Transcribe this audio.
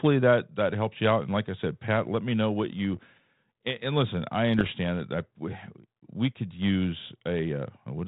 that that helps you out. And like I said, Pat, let me know what you. And, and listen, I understand that that we, we could use a uh, what